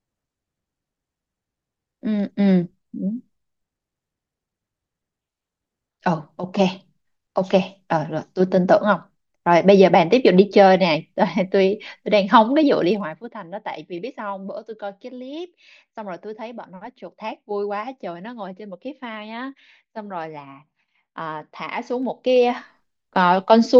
ừ ừ ừ Ồ, ok. Ok, ờ, rồi tôi tin tưởng không? Rồi bây giờ bàn tiếp vụ đi chơi nè. Tôi tôi tôi đang hóng cái vụ Liên Hoan Phú Thành đó tại vì biết sao không? Bữa tôi coi cái clip xong rồi tôi thấy bọn nó chuột thác vui quá trời nó ngồi trên một cái phao á. Xong rồi là à, thả xuống một cái ờ, con